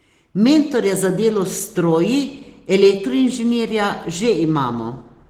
Mentorja za delo s stroji, elektroinženirja, že imamo.